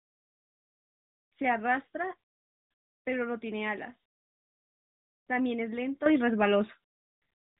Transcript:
Se arrastra, pero no tiene alas. También es lento y resbaloso.